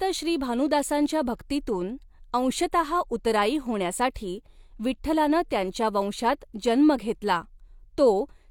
श्रीभानुदासांच्या भक्तीतून अंशतः उतराई होण्यासाठी विठ्ठलानं त्यांच्या वंशात जन्म घेतला तो